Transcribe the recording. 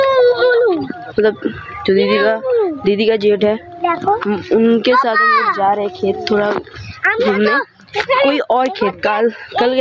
हाँ, मतलब जो दीदी का दीदी का जेठ है उनके साथ हम लोग जा रहे हैं खेत थोड़ा घूमने कोई और खेत कल कल